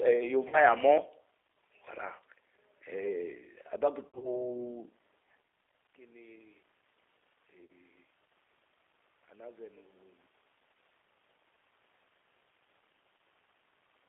yovo ayamɔ ee a abakutuu kele anaʒɔɛ nu muu.